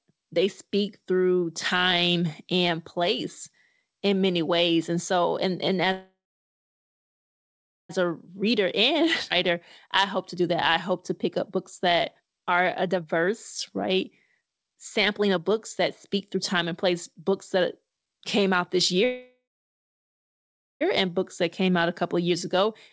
they speak through time and place in many ways. And so, and, and as a reader and writer, I hope to do that. I hope to pick up books that are a diverse, right? Sampling of books that speak through time and place, books that came out this year and books that came out a couple of years ago